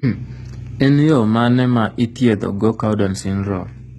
En yoo mane ma ithiedho go Cowden syndrome?